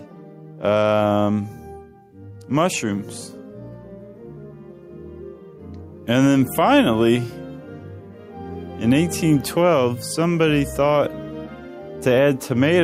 um, mushrooms. And then finally, in 1812, somebody thought to add tomatoes